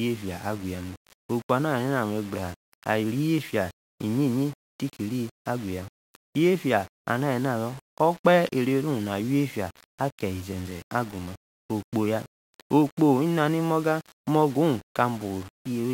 iyri-yeifia agu-yaa, okpo, ana, ali-nam-mme gbraa, iyri-yeifia, iyee-yi, tiki-ri agu-aya, yeifia ana ali-na, okpehe erey-ru, awa yeifia, akie-ize-zee agu-mme, okpe, yaa, okpo, inna-ni, morga, morga-oh ka, buu